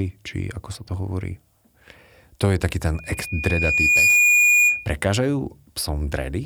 či ako sa to hovorí? To je taký ten ex-dredatý pes. Prekážajú psom dredy